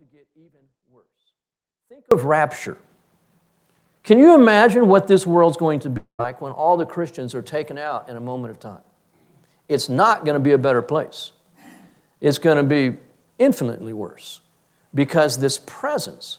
to of rapture. Can you imagine what this world's going to be like when all the Christians are taken out in a moment of time? It's not going to be a better place. It's going to be infinitely worse because this presence